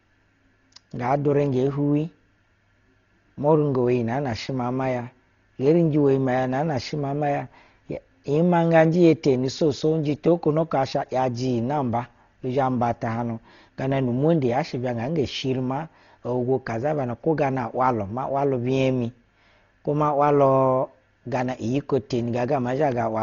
Nga durɛ ngee huwi morungo uwɛ yi nɛ shɛ ma ma ya nge rinji u wɛ yimɛ nɛ shɛ ma ma ya i yimɛ nganji yeteni swob swob ko noko asha yajɛ yin amba bi zhɛ-a nba tahay nu. Gana nu monde ebi shiri ma ohugwo zazaba nak wo gana walu ma walu binya mi kwo ma waluu gana iyi ko temi er